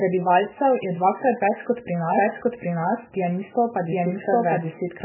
Prebivalcev je dvakrat več kot pri nas, pianistov pa desetkrat več.